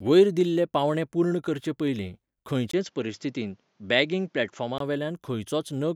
वयर दिल्ले पावंडे पूर्ण करचेपयलीं, खंयचेय परिस्थितींत, बॅगिंग प्लॅटफॉर्मावेल्यान खंयचोच नग